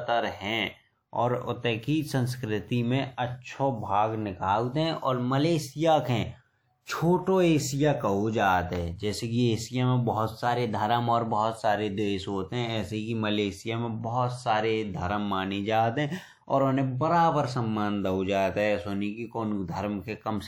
हैं। और उत्ते की संस्कृति में अच्छो भाग निभौत हैं। मलेशिया को मिनी एशिया कहो जात है। जैसे कि एशिया में बहुत सारे धर्म और देश हैं। ऐसे ही मलेशिया में बहुत सारे धर्म माने जात हैं। और उन्हें बराबर सम्मान दाओ जात है। एसो नहीं है कि कोई धर्म को कम